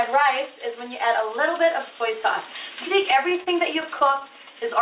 rice is when you add a little bit of soy sauce. You think everything that you cooked is